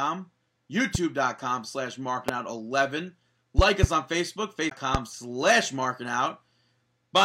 youtube.com slash markingout11. Like us on Facebook, facebook.com slash markingout. Buy